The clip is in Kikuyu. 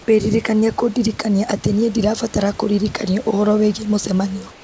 wĩririkanie kũndirikania atĩ nĩ ndĩrabatara kũririkanio ũhoro wĩgiĩ mũcemanio